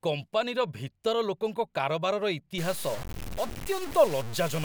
କମ୍ପାନୀର ଭିତର ଲୋକଙ୍କ କାରବାରର ଇତିହାସ ଅତ୍ୟନ୍ତ ଲଜ୍ଜାଜନକ